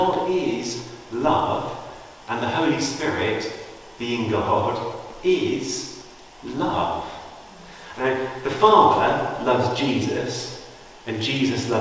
God is love, and the Holy Spirit, being God, is love. Now, the Father loves Jesus and Jesus loves